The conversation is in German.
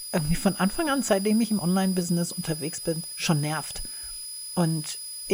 irgendwie von Anfang an, seitdem ich im Online-Business unterwegs bin, schon nervt. Und